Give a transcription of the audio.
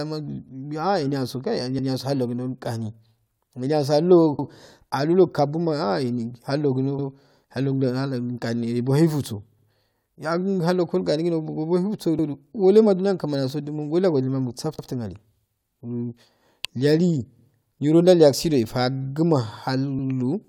dama aha eniya so kayi eniyaso hallogundo gani emiya go millo gu alu do kab ah en hellugundo hau gam ebo efusosa yagi halougo gam ebo efugo walee ma jumiya kmani nandoso walema nusaftun alu ilyala noro ndalyasi fagnma hallo